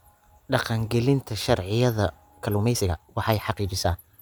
Dhaqangelinta sharciyada kalluumeysiga waxay xaqiijisaa